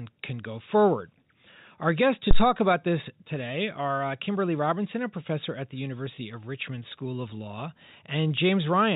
can go forward. Our guests to talk about this today are uh, Kimberly Robinson, a professor at the University of Richmond School of Law, and James Ryan,